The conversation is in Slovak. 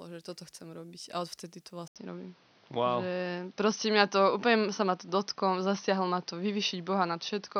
že toto chcem robiť a odvtedy to vlastne robím. Wow. Že proste mňa to, úplne sa ma to dotkom, zasiahlo ma to vyvyšiť Boha nad všetko